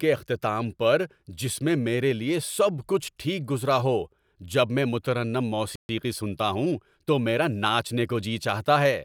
کے اختتام پر جس میں میرے لیے سب کچھ ٹھیک گزرا ہو جب میں مترنم موسیقی سنتا ہوں تو میرا ناچنے کو جی چاہتا ہے۔